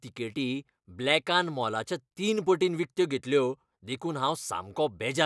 तिकेटी ब्लॅकान मोलाच्या तीन पटीन विकत्यो घेतल्यो देखून हांव सामको बेजार